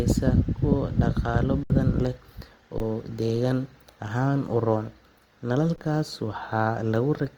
dhigaysa kuwo dhaqaale badan leh oo deegaan ahaan u roon. Nalalkaas waxaa lagu